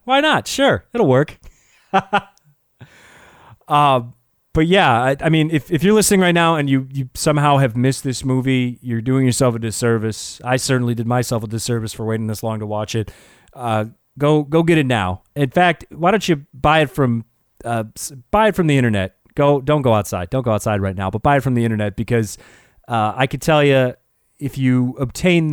Why not? Sure, it'll work. uh, but yeah, I, I, mean, if, if you're listening right now and you, you somehow have missed this movie, you're doing yourself a disservice. I certainly did myself a disservice for waiting this long to watch it. Uh, go go get it now. In fact, why don't you buy it from uh, buy it from the internet? Go don't go outside. Don't go outside right now, but buy it from the internet because uh, I could tell you if you obtain